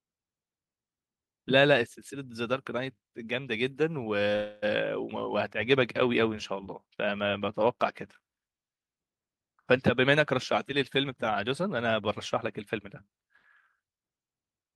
لا لا سلسله ذا دارك نايت جامده جدا و... و- وهتعجبك قوي قوي ان شاء الله فما بتوقع كده فانت بما انك رشحت لي الفيلم بتاع جوسن انا برشح لك الفيلم ده